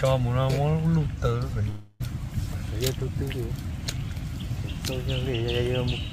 cho một nó muốn lúc tớ phải như tôi tôi tôi tôi tôi một